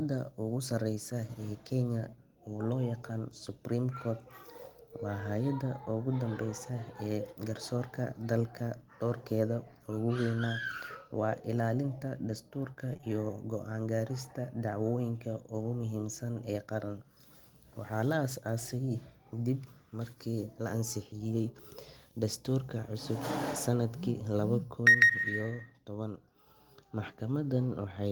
ugu sareysa ee Kenya, oo loo yaqaan Supreme Court, waa hay’adda ugu dambeysa ee garsoorka dalka, doorkeeda ugu weynna waa ilaalinta dastuurka iyo go’aan ka gaarista dacwooyinka ugu muhiimsan ee qaran. Waxaa la aasaasay ka dib markii la ansixiyay dastuurka cusub sanadkii laba kun iyo toban. Maxkamaddan waxay